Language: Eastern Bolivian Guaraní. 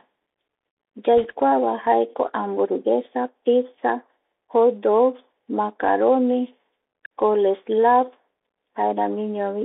yaikuava jaeko hamburguesa pitza, hot dow, macarone ,colesla, jaeramiñovi